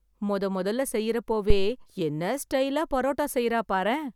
மொதமொதல்ல செய்றப்போவே, என்னா ஸ்டைலா பரோட்டா செய்றா பாரேன்...